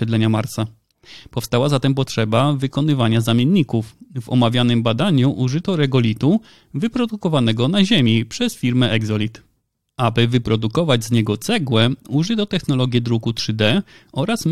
zasiedlenia Marsa. Powstała zatem potrzeba wykonywania zamienników. W omawianym badaniu użyto regolitu wyprodukowanego na Ziemi przez firmę Exolit. Aby wyprodukować z niego cegłę, użyto technologii druku 3D oraz